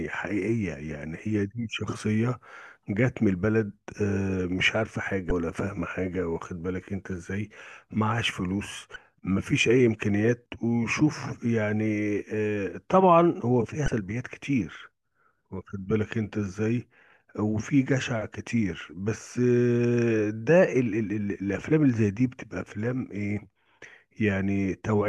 حقيقية يعني هي دي شخصية جات من البلد آه، مش عارفة حاجة ولا فاهمة حاجة واخد بالك انت ازاي معهاش فلوس مفيش اي امكانيات وشوف يعني آه، طبعا هو فيها سلبيات كتير واخد بالك انت ازاي وفي جشع كتير بس آه، ده ال ال ال الافلام اللي زي دي بتبقى افلام ايه يعني توعية